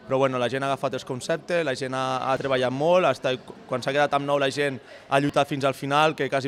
però bueno, la gent ha agafat els conceptes, la gent ha, ha treballat molt, hasta, quan s'ha quedat amb nou la gent ha lluitat fins al final, que quasi